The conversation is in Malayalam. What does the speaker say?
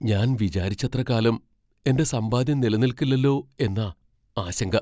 ഞാൻ വിചാരിച്ചത്ര കാലം എന്റെ സമ്പാദ്യം നിലനിൽക്കില്ലല്ലോ എന്നാ ആശങ്ക.